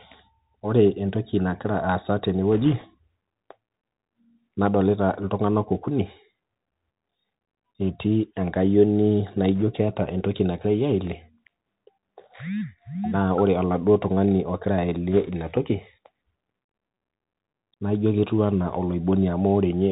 Ore entoki nagira aasa tenewueji nadolita iltung'anak okuni etii enkayioni naijo eata entoki nagirai aelie naa ore oladuo tung'ani ogira aelie inatoki, naijo ketiu anaa oloiboni amu ore ninye